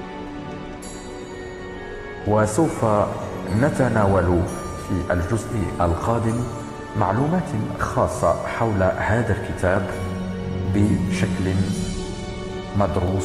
وسوف نتناول في الجزء القادم معلومات خاصة حول هذا الكتاب بشكل مدروس